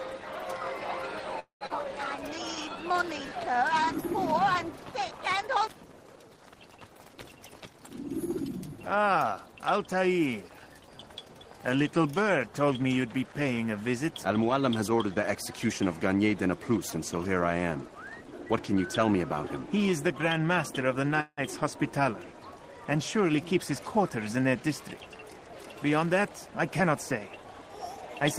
and poor and sick and Ah, Altair. A little bird told me you'd be paying a visit. Al-Mualim has ordered the execution of Garnier de Naplouse, and so here I am. What can you tell me about him? He is the Grand Master of the Knights Hospitaller, and surely keeps his quarters in their district. Beyond that, I cannot say. I